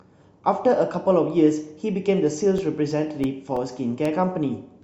after a couple of years he became the sales representative for a skincare company